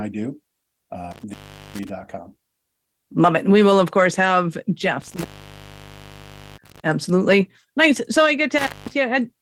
i do uh, thejeffg.com love it we will of course have jeff's absolutely nice so i get to you